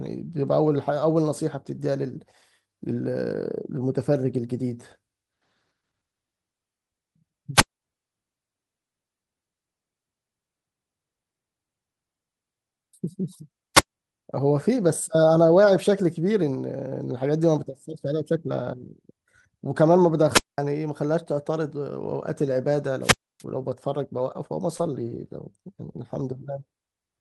يعني بيبقى اول ح... اول نصيحه بتديها لل... لل... للمتفرج الجديد هو فيه بس انا واعي بشكل كبير ان ان الحاجات دي ما بتاثرش عليا بشكل وكمان ما بدخل يعني ايه ما خلاش تعترض اوقات العباده لو بتفرج بوقف او بصلي لو يعني الحمد لله